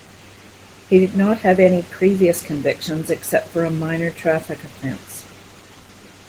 He did not have any previous convictions except for a minor traffic offence.